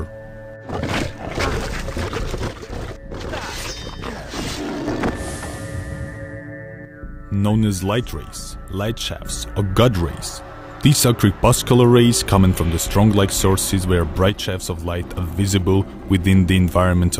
known as light rays, light shafts, or God rays. These are crepuscular rays coming from the strong light sources where bright shafts of light are visible within the environment